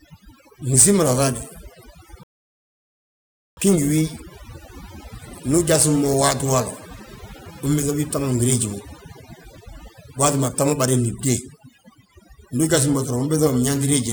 agaadni, bgí ngi wiyi; Ndu ujasi mo waati waati, umbiiŧa bi bta ma ngi riiji mo. Waati ma bta ma bareni fdée, ndu ujasi mo ubiiŧa binyaanti riijina